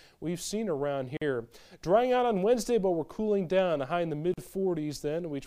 we've seen around here. Drying out on Wednesday, but we're cooling down, high in the mid 40s then. We